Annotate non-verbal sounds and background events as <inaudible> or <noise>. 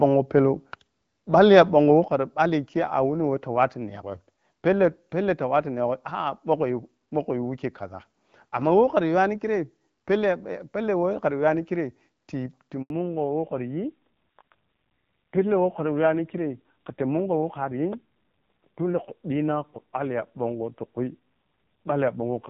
bon gho pellou, ɓalli ya bongho woh kobari, balli kei a’wuni woh a’wattun ne gho pelle-pelle tah wattun negho <hesitation> bou kho yu, ɓou kho yu wikkei kaza amma woh khari yuwani khire pelle-pelle wohkha niyii? Pele kokkhai neyuwani kei kate mungho weh khari yiim dola khu diina khu ɓalli ya ɓong gho tik hui, balli ya ɓongho